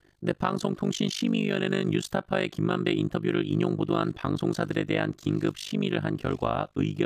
네, 방송통신심의위원회는 뉴스타파의 김만배 인터뷰를 인용 보도한 방송사들에 대한 긴급 심의를 한 결과 의견